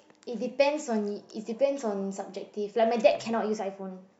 it depends on it depends on subjective like my dad cannot use iPhone like